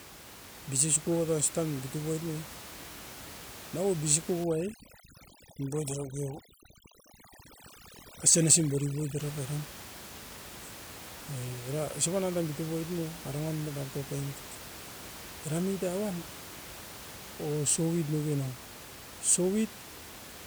bisi sukuata ostan bikuboit ne, naua bisikubu ai e, umbait era ukiau pasian isim bori boit era veram, e vera osopan nan tan bituboit ne arangan metap toupaimit. Era muit a uan o souit noke nau, souit